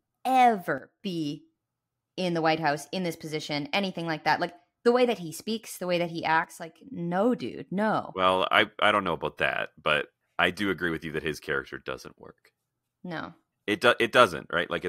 ever be in the White House in this position, anything like that. Like the way that he speaks, the way that he acts, like no, dude, no. Well, I I don't know about that, but I do agree with you that his character doesn't work. No. It do- it doesn't, right? Like